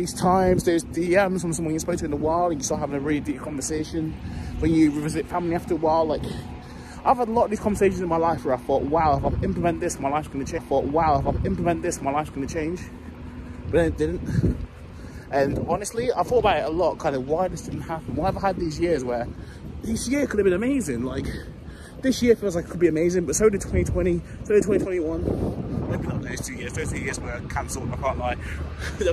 these times, there's DMs from someone you spoke to in a while and you start having a really deep conversation. When you revisit family after a while, like I've had a lot of these conversations in my life where I thought, wow, if I implement this, my life's going to change. But it didn't. And honestly, I thought about it a lot, kind of why this didn't happen. Why have I had these years where this year could have been amazing? Like, this year feels like it could be amazing, but so did 2020, so did 2021. Maybe not those two years, those two years were cancelled, I can't lie. they were